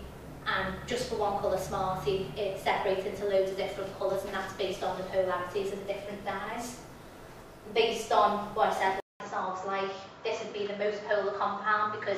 and just for one colour Smartie it separates into loads of different colours and that's based on the polarities of the different dyes based on what I said, like dissolves like, this would be the most polar compound because